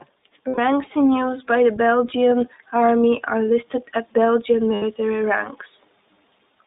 Ranks in use by the Belgian Army are listed at Belgian military ranks.